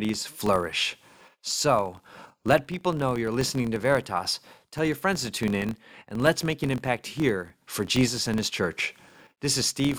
flourish. So, let people know you're listening to Veritas, tell your friends to tune in, and let's make an impact here for Jesus and His church. This is Steve